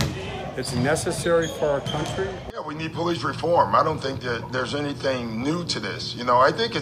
And it's necessary for our country we need police reform. I don't think that there's anything new to this. You know, I think it's